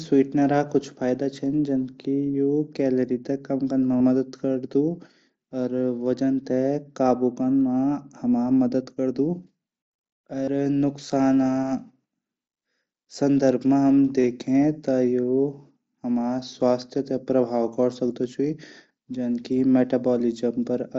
स्वीटनर जन फैदा छन जनकि कैलैरी थै कम कन मा मदद करदू। वजन थै काबू कन मा। हमर मदद करदू। अर नुकसान ना। संदर्भ मा हम देखा त यू हमरू स्वास्थ्य थै प्रभाव पोड सकदू च जनकी मैटाबालिजम पर